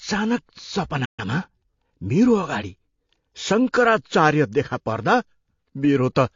अचानक सपनामा मेरो अगाडि शङ्कराचार्य देखा पर्दा मेरो त